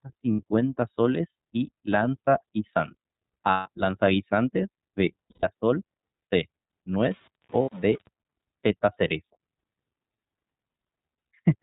50 soles y lanza guisantes? A. Lanza guisantes. B. Girasol. C. Nuez. O D. Petaceres.